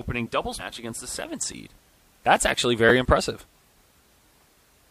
opening doubles match against the seven seed. That's actually very impressive.